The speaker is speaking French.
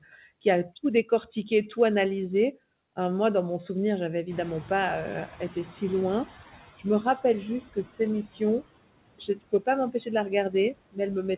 qui a tout décortiqué, tout analysé. Heu, moi, dans mon souvenir, j'avais évidemment pas, heu, été si loin. Je me rappelle juste que cette émission, je je pouvais pas m'empêcher de la regarder, mais elle me mettait